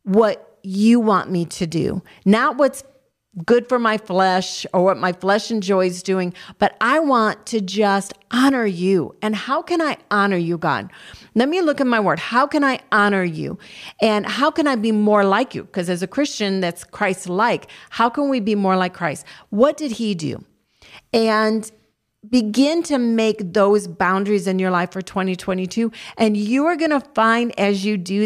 what you want me to do, not what's good for my flesh or what my flesh enjoys doing, but I want to just honor you. And how can I honor you, God? Let me look at my word. How can I honor you? And how can I be more like you? Because as a Christian that's Christ like, how can we be more like Christ? What did he do? And begin to make those boundaries in your life for 2022 and you are going to find as you do